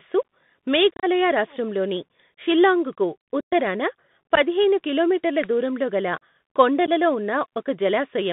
మేఘాలయ రాష్ట్రంలోని షిల్లాంగ్కు ఉత్తరాన పదిహేను కిలోమీటర్ల దూరంలో గల కొండలలో ఉన్న ఒక జలాశయం.